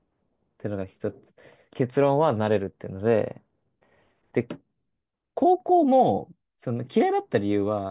っていうのが一つ。結論はなれるっていうので、で、高校も、その嫌いだった理由は、